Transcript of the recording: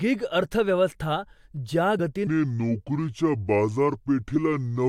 gig अर्थव्यवस्था ज्या गतीने नोकरीच्या बाजारपेठेला